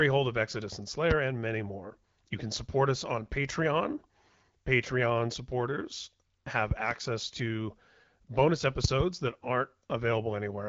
Holt of Exodus and Slayer, and many more. You can support us on Patreon. Patreon supporters have access to bonus episodes that aren't available anywhere